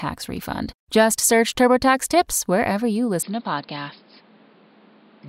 tax refund. Just search TurboTax Tips wherever you listen to podcasts.